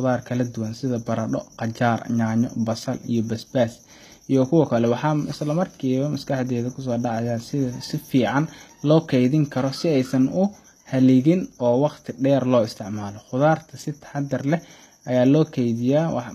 khudaar kala duwan sida baradho, qajaar, yaanyo, basal iyo basbaas iyo kuwa kale, waxaan isla markiiba ka fikirayaa sida ugu fiican ee loo kaydin karo si aysan u halligin oo waqti dheer loo isticmaalo. Khudradda waa in si taxaddar leh loo kaydiyaa,